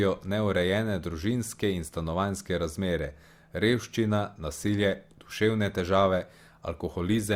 neurejene družinske in stanovanjske razmere, revščina, nasilje, duševne težave, alkoholizem